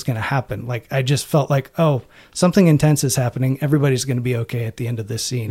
going to happen. Like I just felt like, oh, something intense is happening. Everybody's going to be okay at the end of this scene.